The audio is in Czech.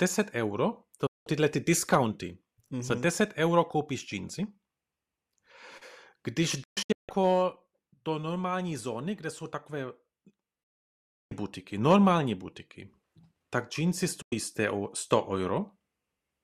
10 euro, to tyhle ty discounty. Mm-hmm. Za 10 mhm. euro koupíš džínsy. Když jdeš jako do normální zóny, kde jsou takové butiky, normální butiky, tak džínsy stojí 100 euro.